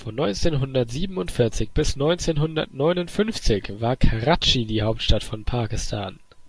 Von neunzehnhundertsiebenundvierzig bis neunzehnhundertneunundfünfzig war Karatschi die Hauptstadt von Pakistan.